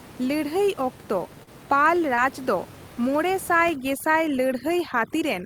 ᱞᱟᱹᱲᱦᱟᱹᱭ ᱚᱠᱛᱚ ᱯᱟᱞ ᱨᱟᱡᱽ ᱫᱚ ᱢᱚᱲᱮ ᱥᱟᱭ ᱜᱮᱥᱟᱭ ᱞᱟᱹᱲᱦᱟᱹᱭ ᱦᱟᱹᱛᱤ ᱨᱮᱱ